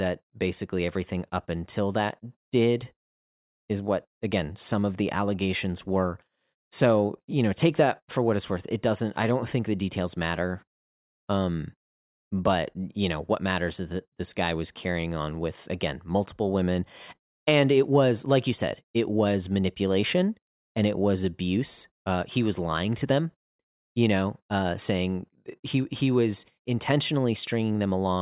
that basically everything up until that did is what again some of the allegations were so, you know, take that for what it's worth. It doesn't, I don't think the details matter. Um, but, you know, what matters is that this guy was carrying on with, again, multiple women. And it was, like you said, it was manipulation and it was abuse. Uh, he was lying to them, you know, uh, saying he, he was intentionally stringing them along,